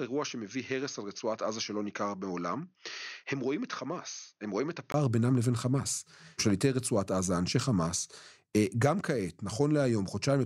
אירוע שמביא הרס על רצועת עזה שלא ניכר בעולם. הם רואים את חמאס, הם רואים את הפער בינם לבין חמאס. שליטי רצועת עזה, אנשי חמאס, אה, גם כעת, נכון להיום, חודשיים